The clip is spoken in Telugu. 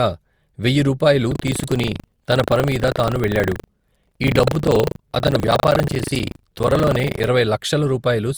వేయ్యిరూపాయలూ తీసుకుని తన పనిమీద తాను వెళ్ళాడు. ఈ డబ్బుతో అతను వ్యాపారం చేసి త్వరలోనే ఇరవై లక్షల రూపాయలు